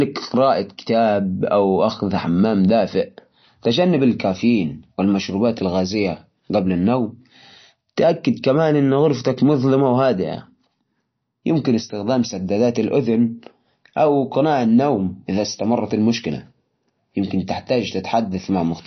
طبعاً شيء مهم جداً جداً جداً أنك تتجنب الشاشات قبل النوم. هذا الشيء بالذات هيفرق معاك بشكل كبير. حاول تقرأ كتاب أو تسمع موسيقى هادية. بعدين تأكد أن غرفة نومك